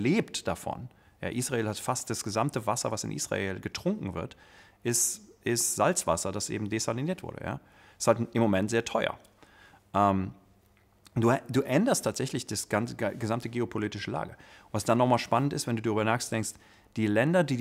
lebt davon ja, Israel hat fast das gesamte Wasser, was in Israel getrunken wird, ist, ist Salzwasser, das eben desaliniert wurde. Ja. Ist halt im Moment sehr teuer. Ähm, du, du, änderst tatsächlich das ganze, gesamte geopolitische Lage. Was dann nochmal spannend ist, wenn du darüber nachdenkst, die Länder, die